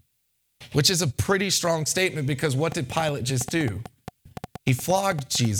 which is a pretty strong statement because what did Pilate just do? He flogged